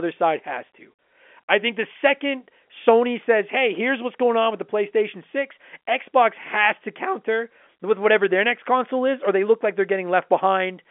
other side has to I think the second Sony says, hey, here's what's going on with the PlayStation 6, Xbox has to counter with whatever their next console is, or they look like they're getting left behind.